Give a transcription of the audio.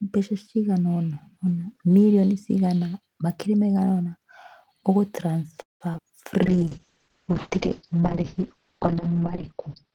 mbeca ciganona ona mirioni cigana, makiri maiganona, ũgũ transfer free gũtirĩ marĩhi ona marĩkũ